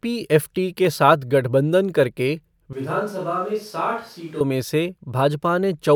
P F T के साथ गठबंधन करके विधानसभा में साठ सीटों में से भाजपा ने